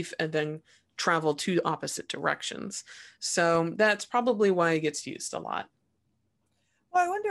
and then travel two opposite directions. So that's probably why it gets used a lot. Well, I wonder